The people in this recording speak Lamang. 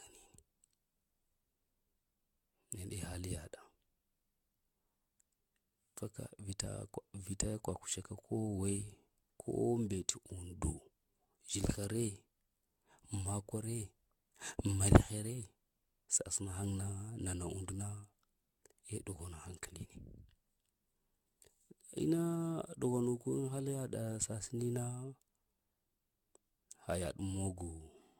neɗe haliyaɗa. Faka, vita vita kwakusha ko we ko mbete undu. Zhilha re makwa re malha re, sasəna haŋ na nana undu na eh ɗuhwana hankalini. Ina ɗuhwanu ku ŋ haliya ɗa saseni na ha yada mogo